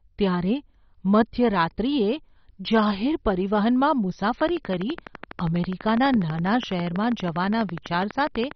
ત્યારે મધ્યરાત્રિએ જાહેર પરિવહનમાં મુસાફરી કરી અમેરિકાના નાના શહેરમાં જવાના વિચાર સાથે